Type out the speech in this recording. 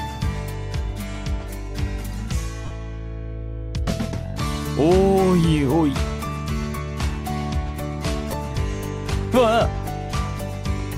おいおいうわ